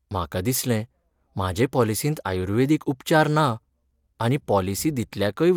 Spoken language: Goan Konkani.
म्हाका दिसलें म्हाजे पॉलिसींत आयुर्वेदीक उपचार ना, आनी पॉलिसी दितल्याकय